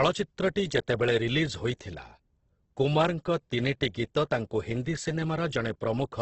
ଚଳଚ୍ଚିତ୍ରଟି ଯେତେବେଳେ ରିଲିଜ୍ ହୋଇଥିଲା, କୁମାର୍‌ଙ୍କ ତିନିଟି ଗୀତ ତାଙ୍କୁ ହିନ୍ଦୀ ସିନେମାର ଜଣେ ପ୍ରମୁଖ